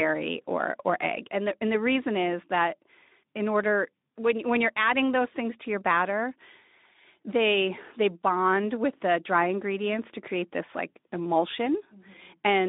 dairy or, or egg. And the, and the reason is that in order, when, when you're adding those things to your batter, they they bond with the dry ingredients to create this like emulsion mm-hmm. and